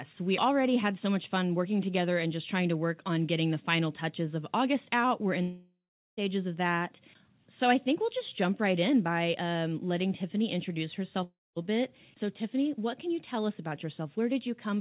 we already had so much fun working together and just trying to work on getting the final touches of August out. We're in stages of that. So I think we'll just jump right in by um, letting Tiffany introduce herself bit. So Tiffany, what can you tell us about yourself? Where did you come